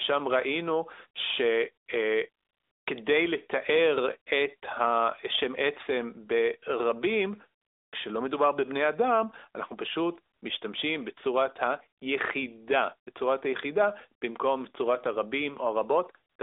ששם ראינו ש... כדי לתאר את השם עצם ברבים, כשלא מדובר בבני אדם, אנחנו פשוט משתמשים בצורת היחידה, בצורת היחידה במקום צורת הרבים או הרבות,